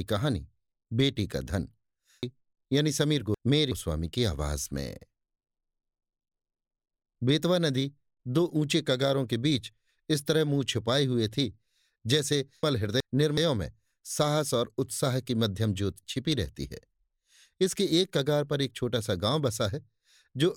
कहानी बेटी का धन मेरी यानी समीर गोस्वामी की आवाज में बेतवा नदी दो ऊंचे कगारों के बीच इस तरह मुंह छिपाए हुए थी जैसे निर्मल हृदयों में साहस और उत्साह की मध्यम ज्योत छिपी रहती है इसके एक कगार पर एक छोटा सा गांव बसा है जो